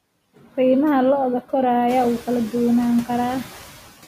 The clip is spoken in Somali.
Qiimaha lo'da koraya wuu kala duwanaan karaa.